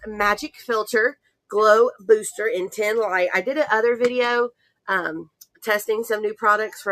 Magic Filter Glow Booster in 10 Light. I did an other video um, testing some new products